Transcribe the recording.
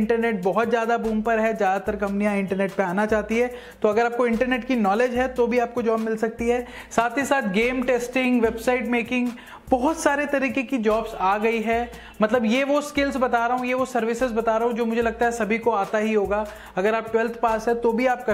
internet बहुत ज़्यादा boom पर है ज़्यादातर कंपनियाँ इंटरनेट पर आना चाहती है तो अगर आपको इंटरनेट की नॉलेज है तो भी आपको जॉब मिल सकती है साथ ही साथ गेम टेस्टिंग वेबसाइट मेकिंग बहुत सारे तरीके की जॉब्स आ गई है मतलब ये वो स्किल्स बता रहा हूँ ये वो सर्विसेज बता रहा हूँ जो मुझे लगता है सभी को आता ही होगा अगर आप ट्वेल्थ पास है तो भी आप कर